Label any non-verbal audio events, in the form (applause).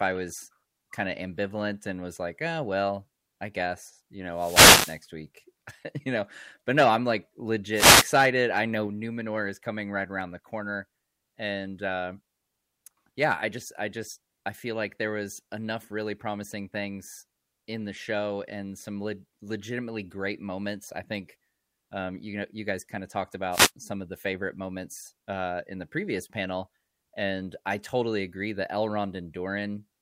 I was kind of ambivalent and was like, "Oh, well, I guess, you know, I'll watch it next week." (laughs) you know, but no, I'm like legit excited. I know Numenor is coming right around the corner and uh, yeah, I just I just I feel like there was enough really promising things in the show and some le legitimately great moments. I think um, you know you guys kind of talked about some of the favorite moments uh, in the previous panel, and I totally agree. The Elrond and Durin